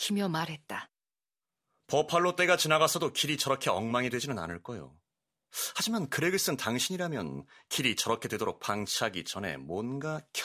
말했다. 버팔로 때가 지나갔어도 길이 저렇게 엉망이 되지는 않을 거요. 하지만 그렉을 쓴 당신이라면 길이 저렇게 되도록 방치하기 전에 뭔가